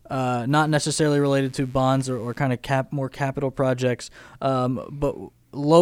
Uh, not necessarily related to bonds or, or kind of cap more capital projects, um, but